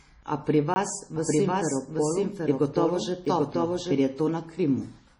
A, pri vas v Simferopolu je gotovo že toplo, ker je to na Krimu.